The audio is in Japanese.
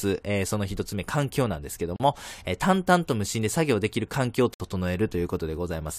ツ、えー、その一つ目、環境なんですけども、え淡々と無心で作業できる環境を整えるということでございます